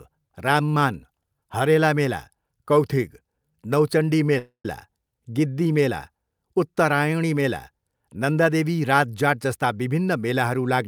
राममान, हरेला मेला, कौथिग, नौचण्डी मेला, गिद्दी मेला, उत्तरायणी मेला, नन्दादेवी राज जाट जस्ता विभिन्न मेलाहरू लाग्ने